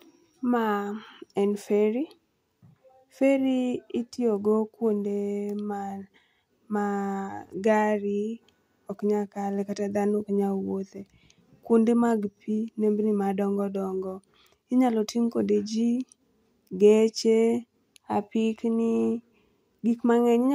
Ma en ferry. Ferry itiyogo kwonde ma gari ok nyal kale kata dhano ok nyal wuothe, kwonde mag pi, nembni madongodongo. Inyalo ting' kode ji ,geche ,apikni, gik mang'eny.